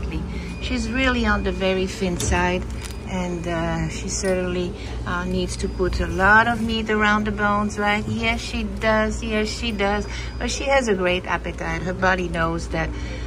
She's really on the very thin side and uh, she certainly uh, needs to put a lot of meat around the bones, right? Yes, she does. Yes, she does. But she has a great appetite. Her body knows that